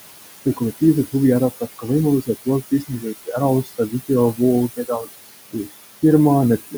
Spekulatiivset huvi äratab ka võimalus, et Walt Disney võib ära osta videovoogedastusfirma Netflix.